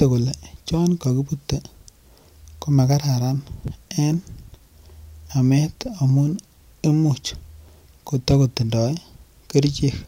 kole chon kakibute komakararan eng amamet amun imuch kotakotindo kerichek